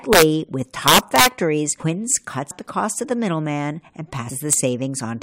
directly with top factories, Quince cuts out the cost to the middleman and passes the savings on